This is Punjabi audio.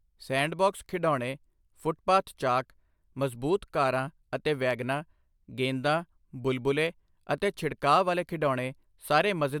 ਸੈਂਡਬਾਕਸ ਖਿਡੌਣੇ, ਫੁਟਪਾਥ ਚਾਕ, ਮਜ਼ਬੂਤ ਕਾਰਾਂ ਅਤੇ ਵੈਗਨਾਂ, ਗੇਂਦਾਂ, ਬੁਲਬੁਲੇ ਅਤੇ ਛਿੜਕਾਅ ਵਾਲੇ ਖਿਡੌਣੇ ਸਾਰੇ ਮਜ਼ੇਦਾਰ